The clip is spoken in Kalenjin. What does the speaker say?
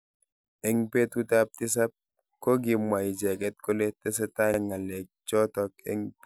Eng betut ab tisab kokimwa icheket kole tesetai ngalek chotok eng